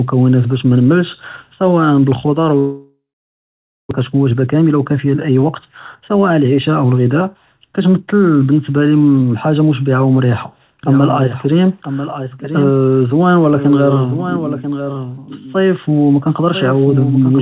אלמוקונאת באש מןמלמש, סוואא ב’לחקדר כתכון וג’בה כמלה וכאפה לאיי וקט סוואא פי אלעשא או אלגעדה, כתמתל חאג׳ה משבּעה ומרחיה, אמא אלאסקרים זוין ולקין ג’יר פי צייף ומייקדרש יעוז אלוג’בה